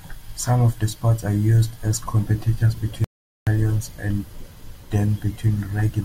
Some of these sports are used as competitions between battalions and then between